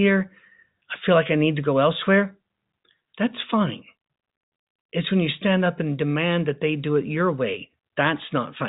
here. I feel like I need to go elsewhere. That's fine. It's when you stand up and demand that they do it your way. That's not fine.